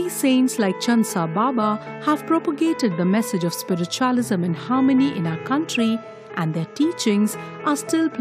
saints like Chansa Baba have propagated the message of spiritualism and harmony in our country, and their teachings are still